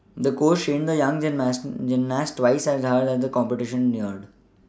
the coach trained the young gymnast twice as hard as the competition neared